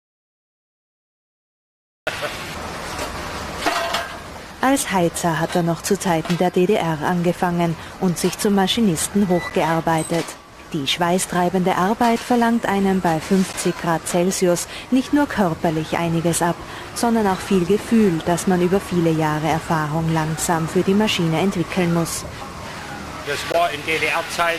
Als Heizer hat er noch zu Zeiten der DDR angefangen und sich zum Maschinisten hochgearbeitet. Die schweißtreibende Arbeit verlangt einem bei 50 Grad Celsius nicht nur körperlich einiges ab, sondern auch viel Gefühl, das man über viele Jahre Erfahrung langsam für die Maschine entwickeln muss. Das war in DDR-Zeiten,